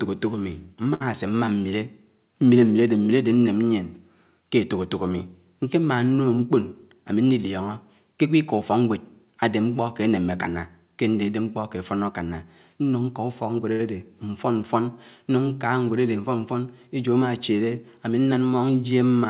ètokètok ámi, mmásè mmá ñwire. mmirè ñwirèdè. mmirèdě ánèm yién ké ètokètok ámi. Nkèmák nnuk mkpon, ámi ñdiliọño ké ágwo ukà ùfọxñvwèd àdé mkpo kènémè ákànà, ké àndédè mkpọ àké fọnọ káná nnwk ká ùfọkñgwédè mfọn-mfọn, nnwk kà nvwèdè mfọn- mfọn. Ejo ámàchiere, áminàd mmọñg jié mmá,